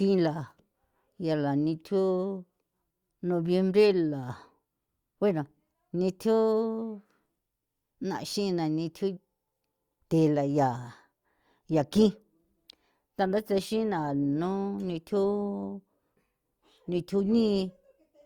kila ya la nithju noviembre la bueno nithju na xina nithju thela ya yaki tanda thexina no ni thju nii